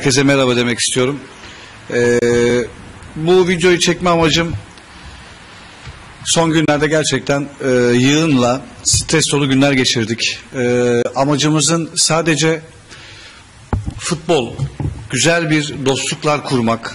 herkese merhaba demek istiyorum. E, bu videoyu çekme amacım son günlerde gerçekten e, yığınla stres dolu günler geçirdik. E, amacımızın sadece futbol, güzel bir dostluklar kurmak,